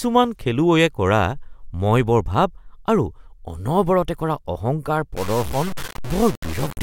কিছুমান খেলুৱৈয়ে কৰা মইবৰ ভাব আৰু অনবৰতে কৰা অহংকাৰ প্ৰদৰ্শন বৰ বিৰক্তিকৰ